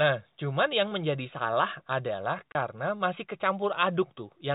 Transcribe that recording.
Nah, cuman yang menjadi salah adalah karena masih kecampur aduk tuh.